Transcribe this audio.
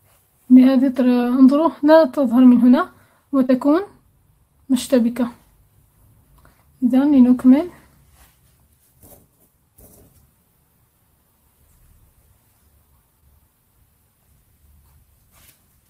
بهذه الطريقة انظروا لا تظهر من هنا وتكون مشتبكة إذا لنكمل